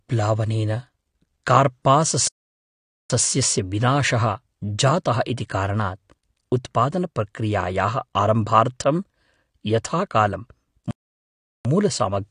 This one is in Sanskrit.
जलप्लावनेन कार्पाससस्यस्य विनाशः जातः इति कारणात्, उत्पादनप्रक्रियायाः आरम्भार्थं यथाकालं मूलसामग्र्याः